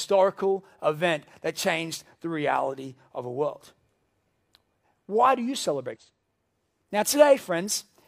historical event that changed the reality of a world. Why do you celebrate Christmas? Now, today, friends,